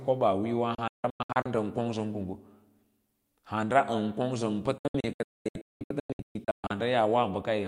kobaa wiyawa handa ma hao ndən kobah wiyowa handa ma ho ndən kongsən konggo handa ən konggə ən pəta mee ete yín pəta mee ki yi tas harda yaa wa bəka yi